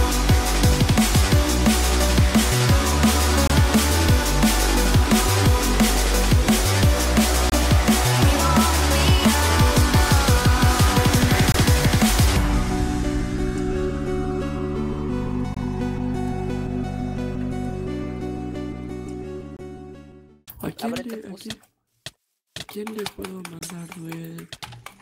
a quién, quién le puedo mandar duel?